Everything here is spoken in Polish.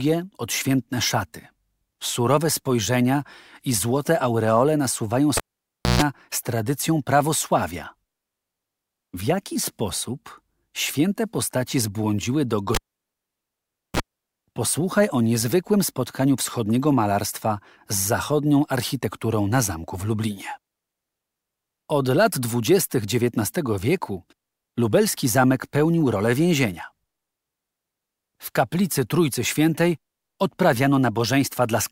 odświętne szaty – Surowe spojrzenia i złote aureole nasuwają z tradycją prawosławia. W jaki sposób święte postaci zbłądziły do Posłuchaj o niezwykłym spotkaniu wschodniego malarstwa z zachodnią architekturą na zamku w Lublinie. Od lat dwudziestych XIX wieku lubelski zamek pełnił rolę więzienia. W kaplicy Trójcy Świętej odprawiano nabożeństwa dla